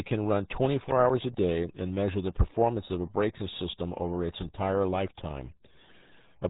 can run 24 hours a day and measure the performance of a braking system over its entire lifetime. A